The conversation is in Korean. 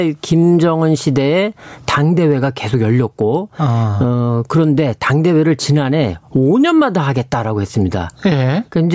김정은 시대에 당 대회가 계속 열렸고 아. 어 그런데 당 대회를 지난해 5년마다 하겠다라고 했습니다. 예. 그그 그러니까